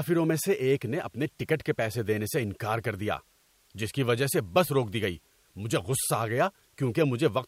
میں سے ایک نے اپنے ٹکٹ کے پیسے دینے سے انکار کر دیا، جس کی وجہ سے بس روک دی گئی۔ مجھے غصہ آ گیا کیونکہ مجھے وقت